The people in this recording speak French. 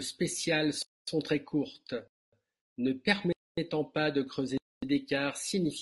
spéciales sont très courtes, ne permettant pas de creuser d'écart